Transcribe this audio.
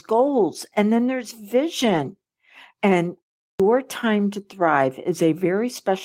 goals and then there's vision. And your time to thrive is a very special